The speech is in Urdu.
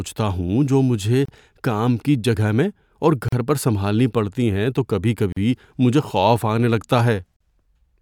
سوچتا ہوں جو مجھے کام کی جگہ میں اور گھر پر سنبھالنی پڑتی ہیں تو کبھی کبھی مجھے خوف آنے لگتا ہے۔